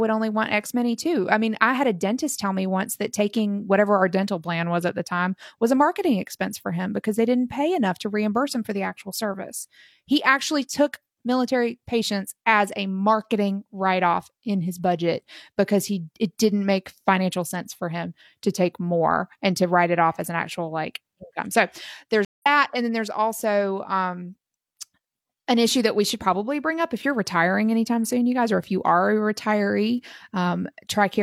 would only want X many too. I mean, I had a dentist tell me once that taking whatever our dental plan was at the time was a marketing expense for him because they didn't pay enough to reimburse him for the actual service. He actually took military patients as a marketing write-off in his budget because he it didn't make financial sense for him to take more and to write it off as an actual like income. So there's that and then there's also um an issue that we should probably bring up if you're retiring anytime soon, you guys, or if you are a retiree. Um, TRICARE